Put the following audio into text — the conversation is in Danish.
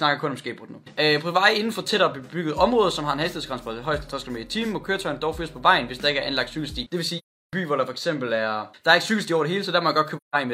snakker kun om skateboard nu. Øh, på vej inden for tættere bebygget område, som har en hastighedsgrænse på højst 60 km i timen, må køretøjen dog fyres på vejen, hvis der ikke er anlagt cykelsti. Det vil sige, by, hvor der for eksempel er... Der er ikke cykelsti over det hele, så der må jeg godt køre vejen med